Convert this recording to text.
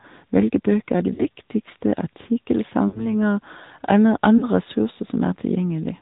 Hvilke bøker er de viktigste, artikkelsamlinger, anne andre ressurser som er tilgjengelig.